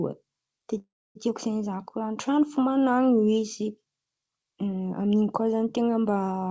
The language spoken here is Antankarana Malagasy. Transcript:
oe. De tiako zen̈y an-tran̈o fo man̈ano izy. Amin'in̈y koa zen̈y an-ten̈a mba